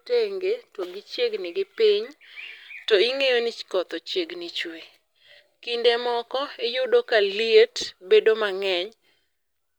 rotenge to gichiegni gi piny ting'eyo ni koth ochiegni chwe. Kinde moko iyudo ka liet bedo mang'eny